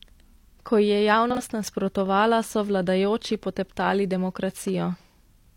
Ko ji je javnost nasprotovala, so vladajoči poteptali demokracijo.